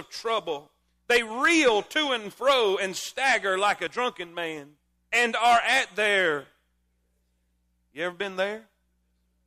of trouble. They reel to and fro and stagger like a drunken man and are at their. You ever been there?